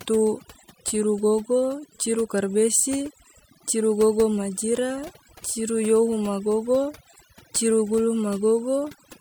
hutu, ciru gogo, ciru karbesi, ciru gogo ma jira, ciru yohu ma gogo, ciru gulu ma gogo,